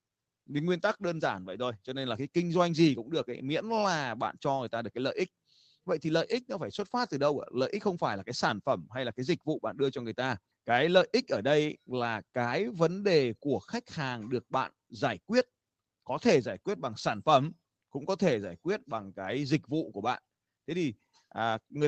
vì nguyên tắc đơn giản vậy thôi cho nên là cái kinh doanh gì cũng được ấy, miễn là bạn cho người ta được cái lợi ích vậy thì lợi ích nó phải xuất phát từ đâu ạ? lợi ích không phải là cái sản phẩm hay là cái dịch vụ bạn đưa cho người ta cái lợi ích ở đây là cái vấn đề của khách hàng được bạn giải quyết có thể giải quyết bằng sản phẩm cũng có thể giải quyết bằng cái dịch vụ của bạn thế thì à, người